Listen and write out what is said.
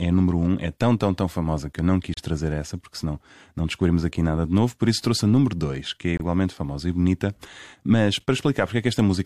é a número 1. Um. É tão, tão, tão famosa que eu não quis trazer essa, porque senão não descobrimos aqui nada de novo. Por isso trouxe a número 2, que é igualmente famosa e bonita. Mas para explicar porque é que esta música